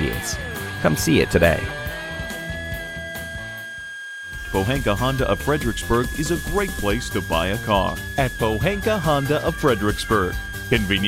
ingredients. Come see it today. Pohanka Honda of Fredericksburg is a great place to buy a car. At Pohanka Honda of Fredericksburg, conveniently